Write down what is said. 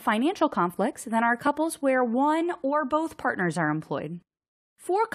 financial conflicts than are couples where one or both partners are employed. For